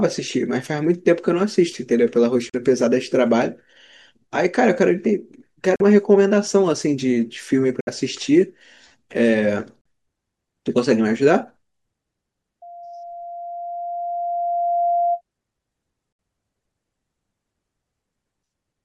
assistir, mas faz muito tempo que eu não assisto, entendeu? Pela rotina pesada de trabalho. Aí, cara, eu quero, ente- quero uma recomendação, assim, de, de filme pra assistir. Tu consegue me ajudar?